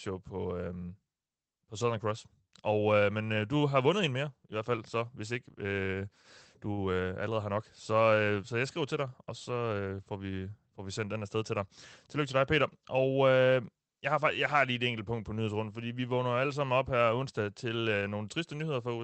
på, øh, på Southern Cross. Og, øh, men øh, du har vundet en mere, i hvert fald så, hvis ikke øh, du øh, allerede har nok. Så, øh, så jeg skriver til dig, og så øh, får, vi, får vi sendt den afsted til dig. Tillykke til dig, Peter. Og øh, jeg har, jeg har lige et enkelt punkt på nyhedsrunden, fordi vi vågner alle sammen op her onsdag til øh, nogle triste nyheder fra